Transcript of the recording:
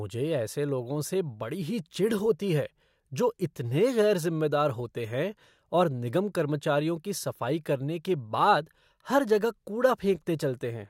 मुझे ऐसे लोगों से बड़ी ही चिढ़ होती है जो इतने गैर ज़िम्मेदार होते हैं और निगम कर्मचारियों के सफाई करने के बाद हर जगह कूड़ा फेंकते चलते हैं।